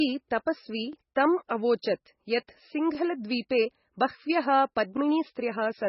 तपस्वी तम् अवोचत् यत् सिंघलद्वीपे बह्व्यः पद्मिणीस्त्र्यः